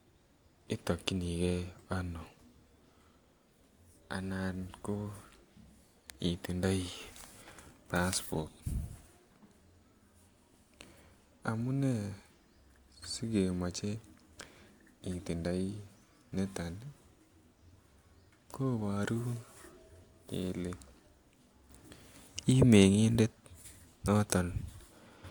itokyinige ano anan ko itindoi passport amune si kemoche itindoi niton koboru kele i mengindet noton